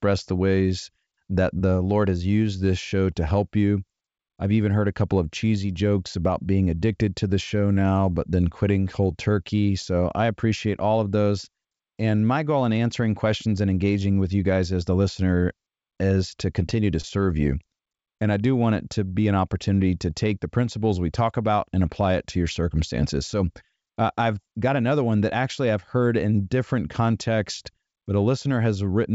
express the ways that the Lord has used this show to help you. I've even heard a couple of cheesy jokes about being addicted to the show now, but then quitting cold turkey. So I appreciate all of those. And my goal in answering questions and engaging with you guys as the listener is to continue to serve you. And I do want it to be an opportunity to take the principles we talk about and apply it to your circumstances. So uh, I've got another one that actually I've heard in different context, but a listener has written